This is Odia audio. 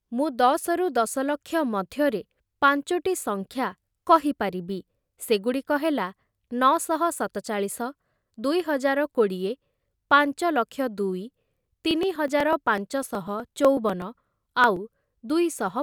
ମୁଁ ଦଶରୁ ଦଶଲକ୍ଷ ମଧ୍ୟରେ ପାଞ୍ଚୋଟି ସଂଖ୍ୟା କହିପାରିବି ସେଗୁଡ଼ିକ ହେଲା ନଅଶହ ସତଚାଳିଶ, ଦୁଇହଜାର କୋଡ଼ିଏ, ପାଞ୍ଚଲକ୍ଷ ଦୁଇ, ତିନିହଜାର ପାଞ୍ଚଶହ ଚଉବନ, ଆଉ ଦୁଇଶହ